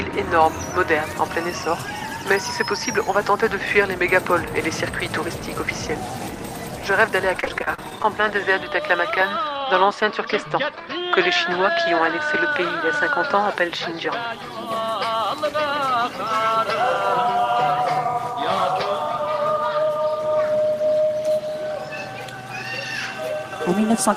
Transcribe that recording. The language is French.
ville énorme, moderne, en plein essor. Mais si c'est possible, on va tenter de fuir les mégapoles et les circuits touristiques officiels. Je rêve d'aller à Kashgar, en plein désert du Taklamakan, dans l'ancien Turkestan, que les Chinois qui ont annexé le pays il y a 50 ans appellent Xinjiang. En